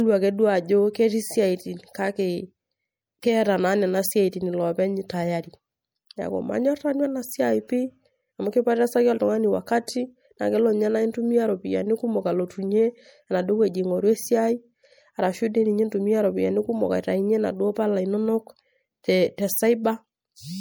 ake duo ajo ketii isiaitin, kake keeta na nena siaitin ilopeny tayari. Neeku, manyor nanu enasiai pi, amu kipotesaki oltung'ani wakati, na kelo nye na intumia ropiyaiani kumok alotunye, enaduo wueji aing'oru esiai, arashu dinye intumia iropiyiani kumok aitaunye naduo pala inonok te cyber.